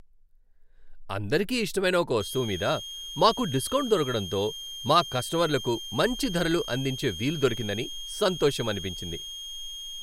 అందరికీ ఇష్టమైన ఒక వస్తువు మీద మాకు డిస్కౌంట్ దొరకడంతో మా కస్టమర్లకు మంచి ధరలు అందించే వీలు దొరికిందని సంతోషమనిపించింది.